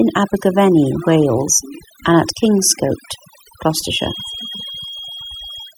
in Abergavenny, Wales, and at Kingscote, Gloucestershire.